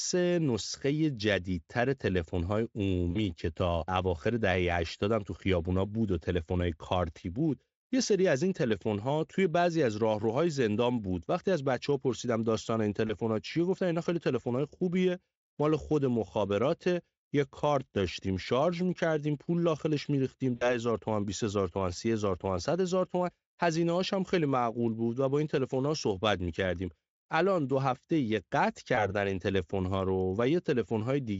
مثل نسخه جدیدتر تلفن های عمومی که تا اواخر دهه 80 تو خیابونا بود و تلفن های کارتی بود یه سری از این تلفن ها توی بعضی از راهروهای زندان بود وقتی از بچه ها پرسیدم داستان این تلفن ها چیه گفتن اینا خیلی تلفن های خوبیه مال خود مخابراته یه کارت داشتیم شارژ میکردیم پول داخلش میریختیم هزار تومن بیست هزار تومن سی هزار تومن صد هزار تومن هزینه هاش هم خیلی معقول بود و با این تلفن ها صحبت میکردیم الان دو هفته یه قطع کردن این تلفن ها رو و یه تلفن های دیگه